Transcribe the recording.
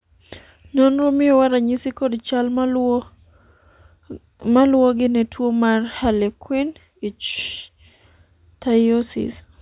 nonro miyowa ranyisi kod chal maluwogi ne tuo mar Harlequin ichthyosis